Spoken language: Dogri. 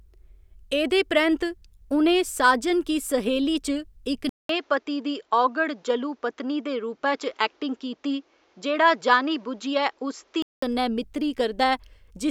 एह्‌‌‌दे परैंत्त, उ'नें साजन की सहेली च इक नेह् पति दी औघड़, जलू पत्नी दे रूपा च ऐक्टिंग कीती, जेह्‌‌ड़ा जानी बुज्झियै उस धीऽ कन्नै मित्तरी करदा ऐ